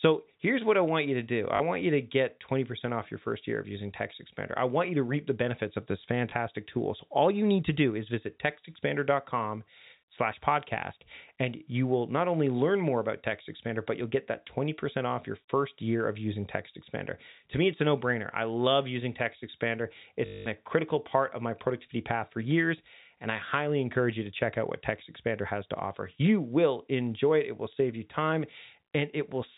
So here's what I want you to do I want you to get 20% off your first year of using Text Expander. I want you to reap the benefits of this fantastic tool. So all you need to do is visit textexpander.com slash podcast. And you will not only learn more about Text Expander, but you'll get that 20% off your first year of using Text Expander. To me, it's a no brainer. I love using Text Expander. It's a critical part of my productivity path for years. And I highly encourage you to check out what Text Expander has to offer. You will enjoy it, it will save you time and it will